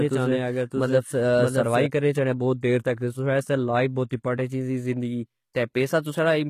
چاہنے او اگر تساں سروایو کرنا چاہنے او سروایو وی بوت امپورٹینٹ چیز ای زندگی پیسا تسا نا